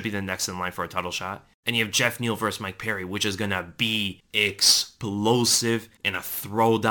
be the next in line for a title shot. And you have Geoff Neal versus Mike Perry, which is gonna be explosive in a throwdown